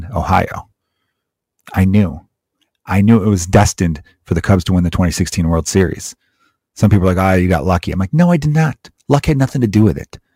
Ohio. I knew. I knew it was destined for the Cubs to win the 2016 World Series. Some people are like, ah, oh, you got lucky. I'm like, no, I did not. Luck had nothing to do with it.